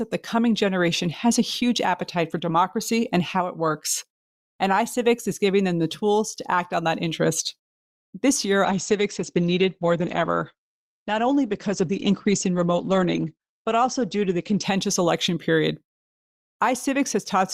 that the coming generation has a huge appetite for democracy and how it works. And iCivics is giving them the tools to act on that interest. This year, iCivics has been needed more than ever, not only because of the increase in remote learning, but also due to the contentious election period. iCivics has taught